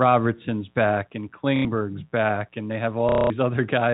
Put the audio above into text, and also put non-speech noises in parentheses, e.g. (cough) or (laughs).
Robertson's back and Klingberg's back, and they have all these (laughs) other guys